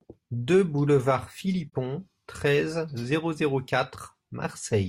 deux boulevard Philippon, treize, zéro zéro quatre, Marseille